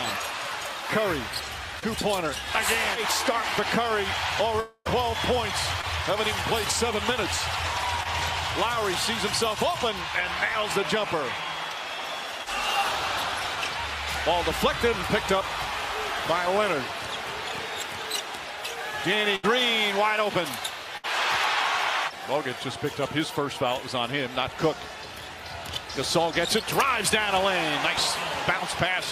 Curry two-pointer. Again, it's for Curry. Already 12 points. Haven't even played seven minutes. Lowry sees himself open and nails the jumper. Ball deflected and picked up by Leonard. Danny Green wide open. Bogut just picked up his first foul. It was on him, not Cook. Gasol gets it, drives down a lane. Nice bounce pass